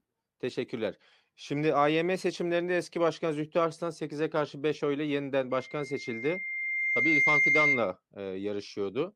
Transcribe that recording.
Teşekkürler. Şimdi AYM seçimlerinde eski başkan Zühtü Arslan 8'e karşı 5 oyla yeniden başkan seçildi. Tabii İrfan Fidan'la e, yarışıyordu.